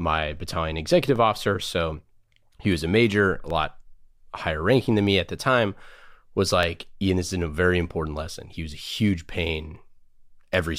my battalion executive officer, so he was a major, a lot higher ranking than me at the time, was like, Ian, this is a very important lesson. He was a huge pain every